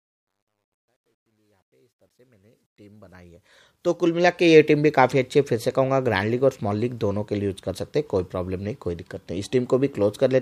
भी फ़ायदा हो सकता है तो इसीलिए यहाँ पे इस तरह से मैंने टीम बनाई है तो कुल मिला के ये टीम भी काफ़ी अच्छी है फिर से कहूँगा ग्रैंड लीग और स्मॉल लीग दोनों के लिए यूज़ कर सकते हैं कोई प्रॉब्लम नहीं कोई दिक्कत नहीं इस टीम को भी क्लोज कर लेते